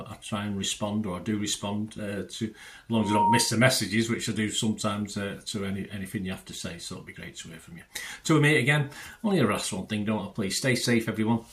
I try and respond, or I do respond uh, to, as long as I don't miss the messages, which I do sometimes uh, to any anything you have to say. So it'd be great to hear from you. So meet again, only a last one thing, don't I? Please stay safe, everyone.